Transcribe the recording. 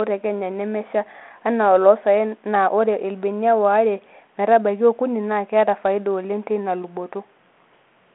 e kenya nemesha anaa oloosaen naa ore irbenia waare metabaiki okuni naa keeta faida oleng teina luboto.